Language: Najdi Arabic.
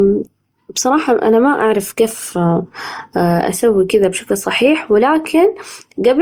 بصراحة أنا ما أعرف كيف أسوي كده بشكل صحيح، ولكن